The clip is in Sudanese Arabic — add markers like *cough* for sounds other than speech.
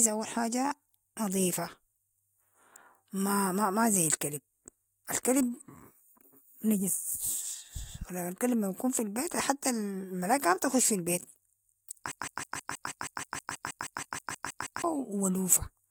أول حاجة نضيفة، *hesitation* ما زي الكلب، الكلب نجس *unintelligible* الكلب لما يكون في البيت حتى الملايكة ما بتحش في البيت. و ولوفة.